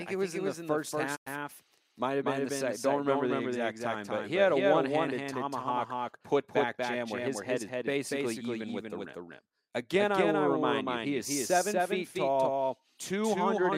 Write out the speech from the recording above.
I think it was in the first half, might have been in the second. Don't remember the exact time, but he had a one-handed tomahawk putback jam where his head is basically even with the rim. Again, I will remind you, he is seven feet tall, 210